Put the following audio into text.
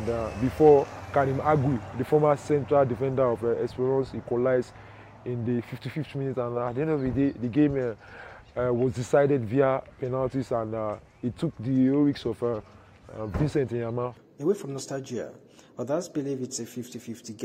uh, before Karim Haggui, the former central defender of uh, Esperance, equalized in the 55th minute, and at the end of the day, the game. Uh, Uh, was decided via penalties and uh, it took the heroics of uh, uh Vincent Enyeama. Away from nostalgia, others believe it's a 50 50